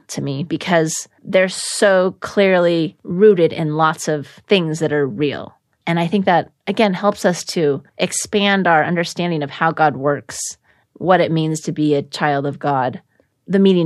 to me because they're so clearly rooted in lots of things that are real. And I think that, again, helps us to expand our understanding of how God works, what it means to be a child of God, the meaning